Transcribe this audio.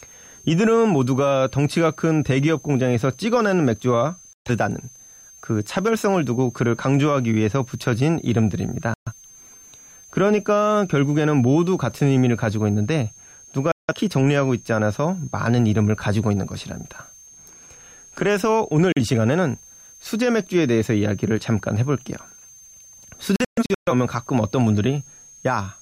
이들은 모두가 덩치가 큰 대기업 공장에서 찍어내는 맥주와 다르다는 그 차별성을 두고 그를 강조하기 위해서 붙여진 이름들입니다. 그러니까 결국에는 모두 같은 의미를 가지고 있는데 누가 딱히 정리하고 있지 않아서 많은 이름을 가지고 있는 것이랍니다. 그래서 오늘 이 시간에는 수제 맥주에 대해서 이야기를 잠깐 해볼게요. 수제 맥주라고 하면 가끔 어떤 분들이 야